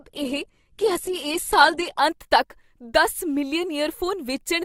ਇਹ ਕੀ ਅਸੀਂ ਇਸ ਸਾਲ ਦੇ ਅੰਤ ਤੱਕ ਦਸ ਮਿਲੀਅਨ ਈਅਰਫੋਨ ਵੇਚਣ